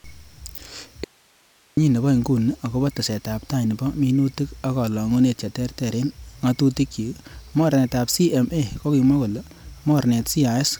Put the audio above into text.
nenyin nebo inguni agobo tesetab tai nebo minutik ab kolongunet che terter en ngatutikyik, mornetab CMA kokimwa kole mornetab CIS